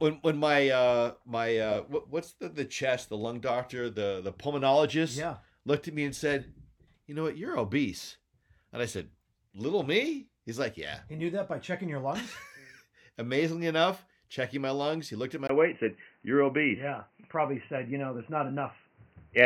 when when my uh, my uh, what, what's the the chest the lung doctor the the pulmonologist yeah. looked at me and said, you know what, you're obese, and I said, little me. He's like, yeah. He knew that by checking your lungs. Amazingly enough, checking my lungs, he looked at my weight, said, "You're obese." Yeah, probably said, you know, there's not enough and